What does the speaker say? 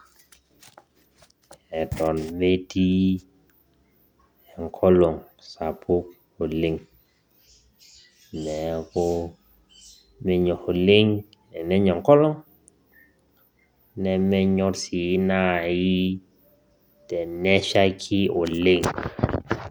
eton metii enkolong sapuk oleng. Neeku menyor oleng enenya enkolong, nemenyor si nai teneshaiki oleng.